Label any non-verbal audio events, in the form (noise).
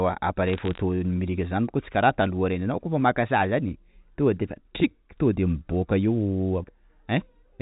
Ewa appareil photo numerique zany moka tsy kara taloha reny, anao koa maka sary zany tonga defa: trik! to de miboaka eo (hesitation) ein!